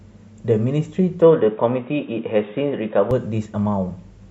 the ministry told the committee it has since recovered this amount